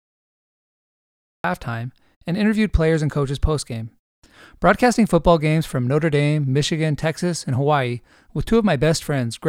halftime, and interviewed players and coaches postgame. Broadcasting football games from Notre Dame, Michigan, Texas, and Hawaii with two of my best friends, Greg